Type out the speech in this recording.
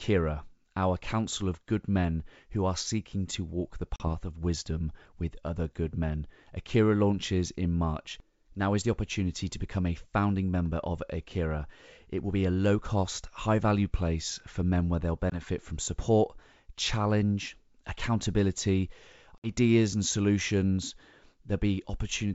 Akira, our council of good men who are seeking to walk the path of wisdom with other good men. Akira launches in March. Now is the opportunity to become a founding member of Akira. It will be a low cost, high value place for men where they'll benefit from support, challenge, accountability, ideas and solutions, there'll be opportunity